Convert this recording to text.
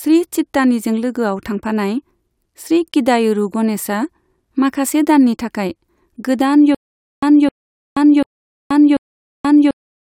श्री चित्तानीजों लोगोआव थांफानाय श्री किदायूरू गणेशआ माखासे दाननि थाखाय गोदान